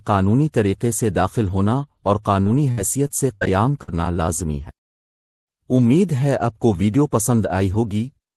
कानूनी तरीके से दाखिल होना और कानूनी हैसियत से कयाम करना लाजमी है उम्मीद है आपको वीडियो पसंद आई होगी